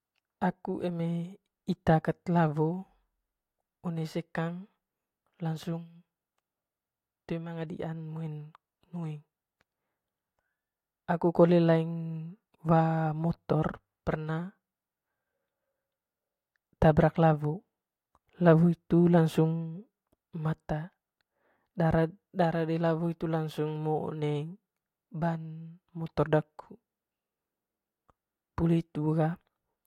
aku eme ita kat lawo one sekang lansung toe ma dian muing nging aku kole wa motor perna tabrak lawo lawo hitu jansung mata dara de lawo hitu langsung ngo one ban motor daku poli hitu ga